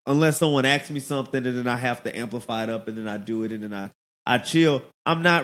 Unless someone asks me something and then I have to amplify it up and then I do it and then I I chill. I'm not